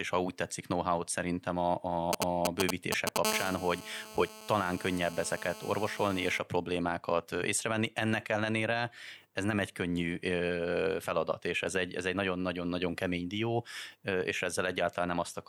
és ha úgy tetszik, know-how-t szerintem a, a, a bővítések kapcsán, hogy, hogy talán könnyebb ezeket orvosolni, és a problémákat észrevenni. Ennek ellenére ez nem egy könnyű feladat, és ez egy, ez egy nagyon-nagyon-nagyon kemény dió, és ezzel egyáltalán nem azt